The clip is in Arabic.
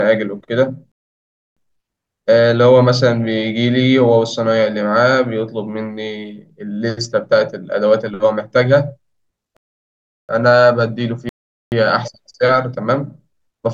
آجل وكده آه، اللي هو مثلا بيجي لي هو والصنايعي اللي معاه بيطلب مني الليستة بتاعت الأدوات اللي هو محتاجها انا بديله فيها احسن سعر تمام